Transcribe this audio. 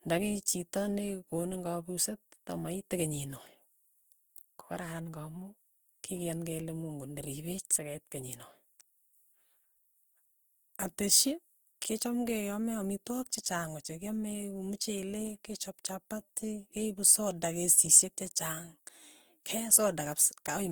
nda kichito ne konin kapuset tamaiite kenyinoe, kokararan kamu kikian kele mungu neripech sekeit kenyinoe, ateshi, kechom keame amitwokik che chang ochei, kiame ku muchelek, kechap chapati, keipu sota kesishek chechang, kee soda kapisa akoi